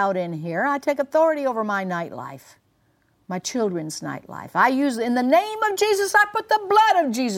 in here. I take authority over my nightlife, my children's nightlife. I use, in the name of Jesus, I put the blood of Jesus